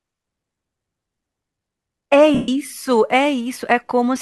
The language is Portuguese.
É isso, é isso. É como se